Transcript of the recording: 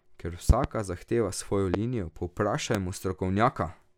Ker vsaka zahteva svojo linijo, povprašajmo strokovnjaka!